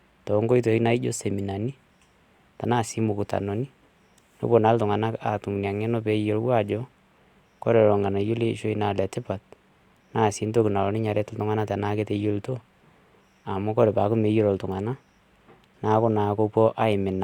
tonkoitoi naijo seminani, enaa si mkutanoni, popuo na iltung'anak atum ina ng'eno peeyiolou ajo, kore irng'anayio leishoi na letipat, na si ntoki nalo ninye aret iltung'anak tenaa keteyiolito. Amu kore pooku moyiolo iltung'anak, naaku naa kopuo aiminaa